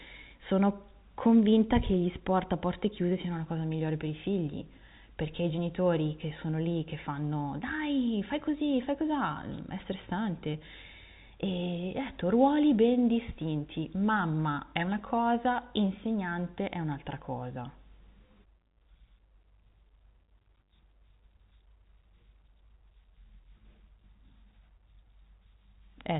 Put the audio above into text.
sono convinta che gli sport a porte chiuse siano la cosa migliore per i figli, perché i genitori che sono lì, che fanno dai, fai così, fai cosà, è stressante. E ecco, ruoli ben distinti, mamma è una cosa, insegnante è un'altra cosa. Eh